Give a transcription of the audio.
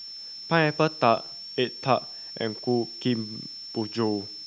Pineapple Tart egg tart and kueh